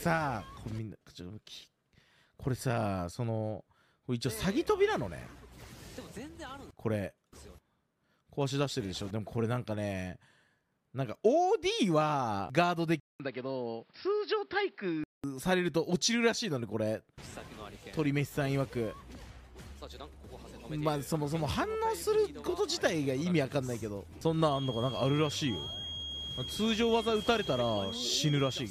さこれみんなこれさその一応詐欺飛びなのねこれ壊し出してるでしょでもこれなんかねなんか OD はガードできるんだけど通常体育されると落ちるらしいのねこれ鳥飯さん曰くまあそもそも反応すること自体が意味わかんないけどそんなあんのがなんかあるらしいよ通常技打たれたら死ぬらしい